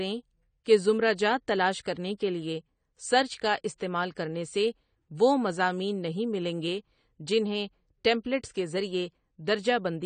کریں کہ زمرہ جات تلاش کرنے کے لیے سرچ کا استعمال کرنے سے وہ مضامین نہیں ملیں گے جنہیں ٹیمپلیٹس کے ذریعے درجہ بندی